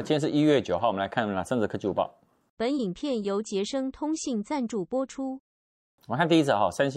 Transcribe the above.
今天是一月九号，我们来看《蓝山子科技午报》。本影片由杰生通信赞助播出。我看第一则哈，三